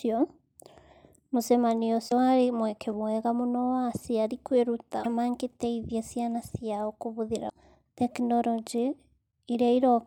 ũcio, mũcemanio ũcio warĩ mweke mwega mũno wa aciari kwĩruta mangĩteithia ciana ciao kũhũthĩra tekinoronjĩ iria iroka